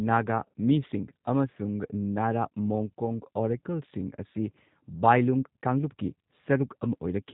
ꯅꯥꯒꯥ, ꯃꯤꯁꯤꯡ ꯑꯃꯁꯨꯡ ꯅꯥꯔꯥ ꯃꯣꯡꯀꯣꯡ ꯑꯣꯔꯦꯀꯜꯁꯤꯡ ꯑꯁꯤ ꯕꯥꯏꯂꯨꯡ ꯀꯥꯡꯂꯨꯞꯀꯤ ꯁꯔꯨꯛ ꯑꯃ ꯑꯣꯏꯔꯛꯈꯤ꯫